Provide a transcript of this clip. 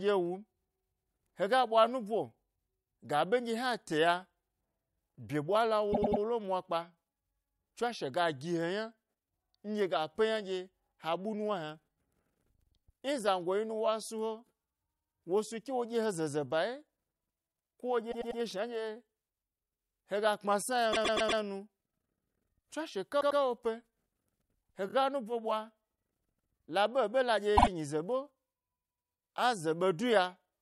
He ga nubo ga ɓe nɗiyo hna te ya bye ɓwala wole mwakpa tswashe ga gi he yna nɗye pe yna ɗye ha ɓu nuwna hna. N zan go yinuwa snu he, wo snu ke wo ɗye he zeze ba ye ko wachye shna nɗye hega kpmasna yna nu tswashe ka wo pe, hega nu bo ɓwa la ɓe ɓe la ɗye yi nyi ze ɓe aze ɓe duya